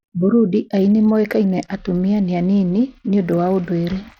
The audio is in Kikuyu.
Burundi, aini moĩkaine atumia nĩ anini nĩ ũndũ wa ũndũire.